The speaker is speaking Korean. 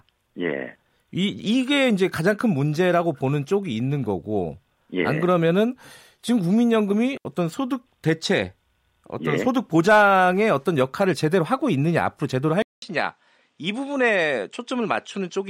예. 이 이게 이제 가장 큰 문제라고 보는 쪽이 있는 거고. 예. 안 그러면은 지금 국민연금이 어떤 소득 대체 어떤 예. 소득 보장의 어떤 역할을 제대로 하고 있느냐 앞으로 제대로 할 것이냐 이 부분에 초점을 맞추는 쪽이